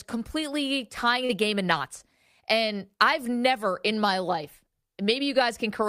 completely tying the game in knots. And I've never in my life, maybe you guys can